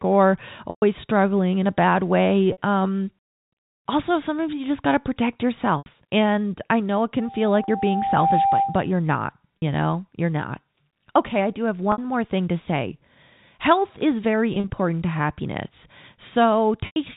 or always struggling in a bad way, um, also sometimes you just got to protect yourself. And I know it can feel like you're being selfish, but but you're not. You know, you're not. Okay, I do have one more thing to say. Health is very important to happiness. So take